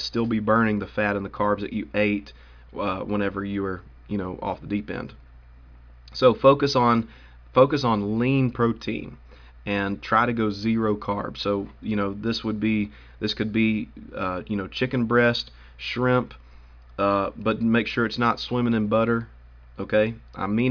still be burning the fat and the carbs that you ate uh, whenever you were, you know, off the deep end. So focus on focus on lean protein and try to go zero carbs. So you know this would be this could be uh, you know chicken breast, shrimp, uh, but make sure it's not swimming in butter. Okay, I mean